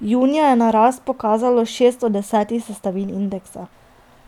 Junija je na rast pokazalo šest od desetih sestavin indeksa.